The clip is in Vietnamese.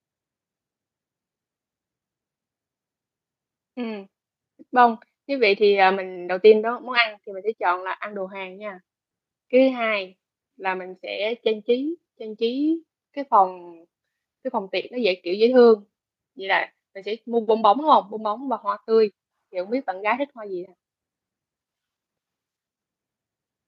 ừ Bông, như vậy thì à, mình đầu tiên đó món ăn thì mình sẽ chọn là ăn đồ Hàn nha. Cái thứ hai là mình sẽ trang trí, trang trí cái phòng cái phòng tiệc nó dễ kiểu dễ thương. Vậy là mình sẽ mua bong bóng đúng không? Bong bóng và hoa tươi. Thì không biết bạn gái thích hoa gì hả?